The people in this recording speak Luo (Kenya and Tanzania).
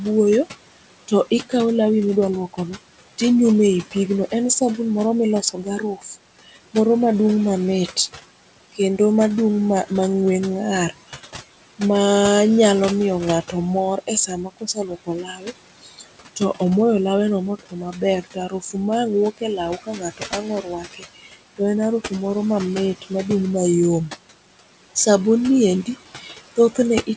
buoyo, to ikawo lawi midwa luokono tinyume eyi pigno. En sabun moro miloso garufu moro madung' mamit kendo madung' mang'we ng'ar manyalo miyo ng'ato mor esama kose luoko lawe to omoyo laweno motuo maber to arufu maang' wuoke elaw ka ng'ato ang' orwake to en arufu moro mamit madung' mayom. Sabunni endi thothne